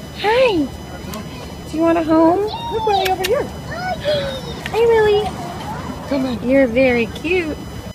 Hi. Do you want a home? Look, Willie, over here. Hi, Willie. Come on. You're very cute.